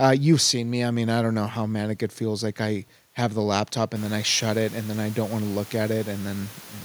uh, you've seen me. I mean, I don't know how manic it feels like I have the laptop and then I shut it and then I don't want to look at it and then, you